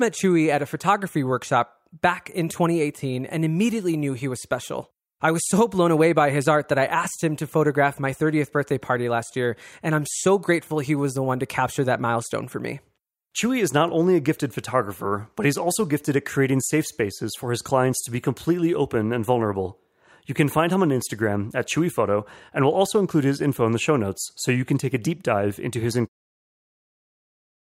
met Chewy at a photography workshop back in 2018 and immediately knew he was special. I was so blown away by his art that I asked him to photograph my 30th birthday party last year, and I'm so grateful he was the one to capture that milestone for me. Chewy is not only a gifted photographer, but he's also gifted at creating safe spaces for his clients to be completely open and vulnerable. You can find him on Instagram at Chewy Photo, and we'll also include his info in the show notes so you can take a deep dive into his incredible work. In this